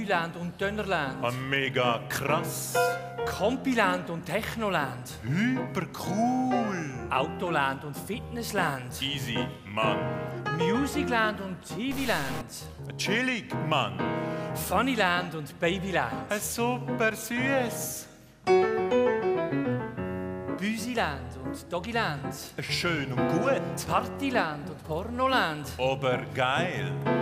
Fonduland und Dönerland. Ah, mega krass. Kompiland und Technoland. Hyper cool. Autoland und Fitnessland. Easy, Mann. Musicland und TV-Land. Chillig, Mann. Funnyland und Babyland. Ein super süß. Büsiland und Doggyland. Schön und gut. Partyland und Pornoland. Aber geil.